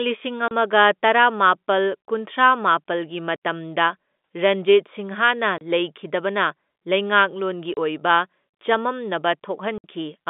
ꯂꯤꯁꯤꯡ ꯑꯃꯒ ꯇꯔꯥꯅꯤꯄꯥꯜ ꯀꯨꯟꯊ꯭ꯔꯥꯃꯥꯄꯜꯒꯤ ꯃꯇꯝꯗ ꯔꯟꯖꯤꯠ ꯁꯤꯡꯍꯅ ꯂꯩꯈꯤꯗꯕꯅ ꯂꯩꯉꯥꯛꯂꯣꯟꯒꯤ ꯑꯣꯏꯕ ꯆꯃꯝꯅꯕ ꯊꯣꯛꯍꯟꯈꯤ